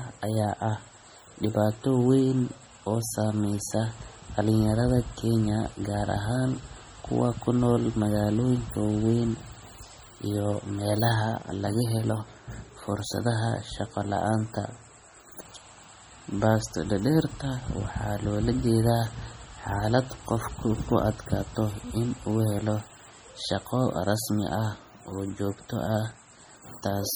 ayaa ah dhibaatow weyn oo saamaysa dhalinyarada Kenya, gaar ahaan kuwa kuna magaalooyin ku weyn iyo meelaha laga helo fursadaha shaqo la'aanta. Baas ta dhadhirta waxaa lola jeedaa xaalad qofku ku adkaato inuu u helo shaqo rasmi ah oo joogto ah, taaso